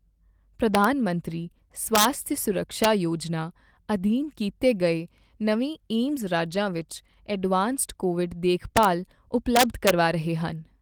ਪ੍ਰਧਾਨ ਮੰਤਰੀ ਸਵਾਸਥਯ ਸੁਰਕ੍ਸ਼ਾ ਯੋਜਨਾ ਅਧੀਨ ਤਾਰੇ ਕੀਤੇ ਗਏ ਨਵੇਂ ਏਮਜ਼ ਰਾਜਾਂ ਵਿੱਚ ਐਡਵਾਂਸਡ ਕੋਵਿਡ ਦੇਖਭਾਲ ਉਪਲਬਧ ਕਰਵਾ ਰਹੇ ਹਨ